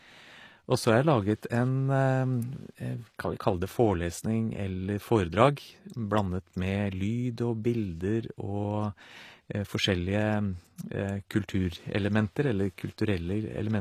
Og så har jeg laget en v kan vi kalle det forelesning eller foredrag, blandet med lyd og bilder og forskjellige kulturelementer eller kulturelle r